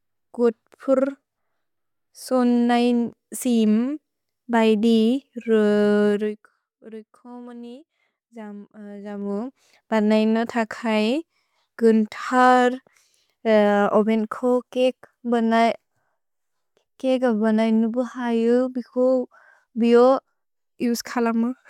गुद्पुर् सोम्नै सिम् बैदि रु रुकोमनि जमु। ओवेन्पुर मा थकिओको त्सेबियु। ओवेन्पुर को गोर्न दुन्ग्तैपुर् पुनुनै द्जुम् जमुन्ग् सोम्नै बेकरि अरो गुदुन्ग् कलम्नु।